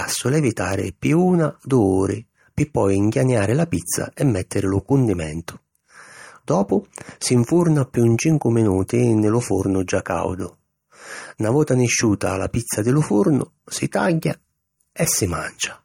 lassu levitari pi una - dui uri pi poi nchianiari la pizza e mèttiri lu cundimentu. Dopu si nfurna pi un cincu minuti nni lu furnu già càudu. Na vota nisciuta la pizza di lu furnu, si tagghia e si mancia.